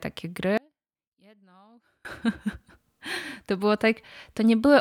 takie gry. Jedną To było tak, to nie były